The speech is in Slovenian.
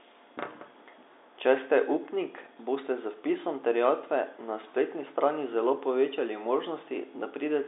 Če ste upnik, boste z vpisom terjatve na spletni strani zelo povečali možnosti, da pridete